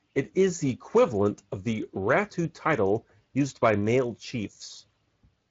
It is the equivalent of the "Ratu" title used by male chiefs.